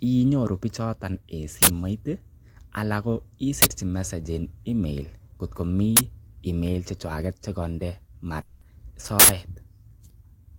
inyoru bichoton en simoit ala isirchi message en email kotko mi email chechwaget che koinde mara soet